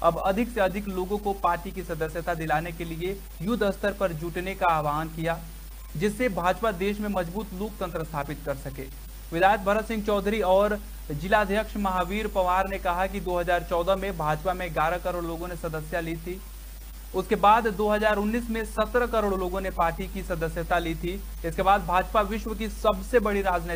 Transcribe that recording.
अब अधिक से अधिक लोगों को पार्टी की सदस्यता दिलाने के लिए युद्ध स्तर पर जुटने का आह्वान किया जिससे भाजपा देश में मजबूत लोकतंत्र स्थापित कर सके विधायक भरत सिंह चौधरी और जिलाध्यक्ष महावीर पवार ने कहा कि 2014 में भाजपा में 11 करोड़ लोगों ने सदस्यता ली थी उसके बाद 2019 में 17 करोड़ लोगों ने पार्टी की सदस्यता ली थी इसके बाद भाजपा विश्व की सबसे बड़ी राजनीतिक